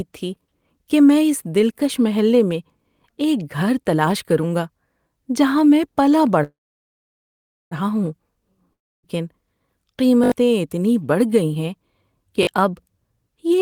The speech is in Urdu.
تھی کہ میں اس دلکش محلے میں ایک گھر تلاش کروں گا جہاں میں پلا بڑھا ہوں، لیکن قیمتیں اتنی بڑھ گئی ہیں کہ اب یہ